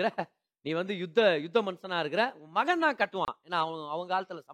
நீ வந்து யுத்த யுத்த மனுஷனா இருக்கிற உன் மகன் தான் கட்டுவான் ஏன்னா அவங்க அவங்க காலத்துல